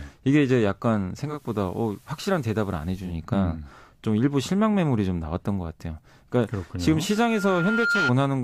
이게 이제 약간 생각보다 어, 확실한 대답을 안 해주니까. 음. 좀 일부 실망 매물이 좀 나왔던 것 같아요. 그러니까 그렇군요. 지금 시장에서 현대차에 원하는